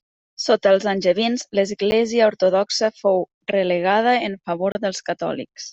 Sota els angevins, l'Església ortodoxa fou relegada en favor dels catòlics.